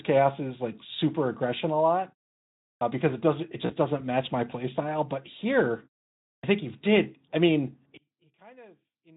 Chaos's like super aggression a lot uh, because it doesn't. It just doesn't match my playstyle. But here, I think you did. I mean, he, he kind of, in